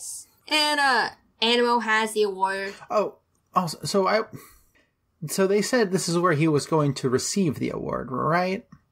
Yes. And uh Animo has the award. Oh, also, oh, so I so they said this is where he was going to receive the award, right?